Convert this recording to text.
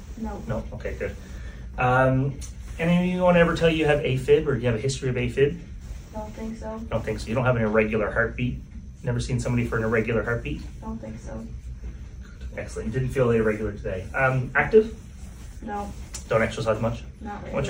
No. No. Okay, good. Um, anyone ever tell you you have AFib or you have a history of AFib? Don't think so. Don't think so. You don't have an irregular heartbeat. Never seen somebody for an irregular heartbeat. Don't think so. Excellent. You didn't feel irregular today. Um, active? No. Don't exercise much. Not really. What's